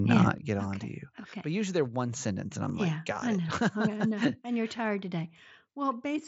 yeah. not get okay. on to you. Okay. But usually they're one sentence, and I'm yeah, like, God. I know. I know. And you're tired today. Well, basically,